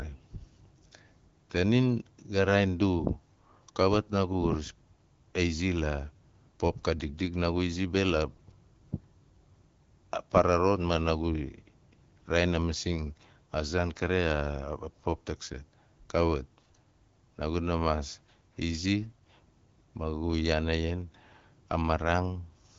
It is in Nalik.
Tanin ga raain du kawat naagu a izi la pop ka dikdik naagu izi la, a paara rot ma naagu iraain a masing a zaan kare a pop tak sat, kawat, naaguna maas ma gu yaan a ian, a maaraang,